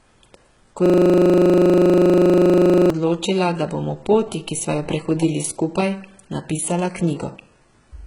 Ko odločila, da bom o poti, ki sva jo prehodili skupaj, napisala knjigo.